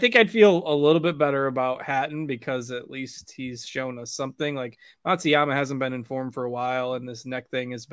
think I'd feel a little bit better about Hatton because at least he's shown us something. Like Matsuyama hasn't been informed for a while, and this neck thing has